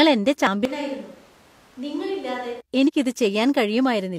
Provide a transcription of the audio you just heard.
എന്‍റെ ചാമ്പ്യനായിരുന്നു! നിങ്ങളില്ലാതെ എനിക്ക് ഇത് ചെയ്യാൻ കഴിയുമായിരുന്നില്ല.